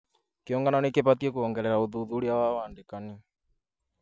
Kĩũngano nĩ gĩbatiĩ kuongerera ũthuthuria wa wandĩkani